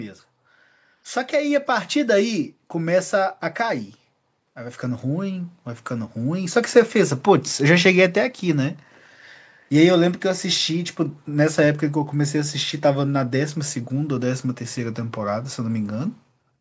mesmo. Só que aí a partir daí começa a cair. Aí vai ficando ruim, vai ficando ruim. Só que você fez, putz, eu já cheguei até aqui, né? E aí eu lembro que eu assisti, tipo, nessa época que eu comecei a assistir, tava na décima segunda ou décima terceira temporada, se eu não me engano.